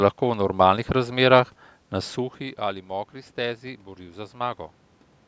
lahko v normalnih razmerah, na suhi ali mokri stezi, boril za zmago.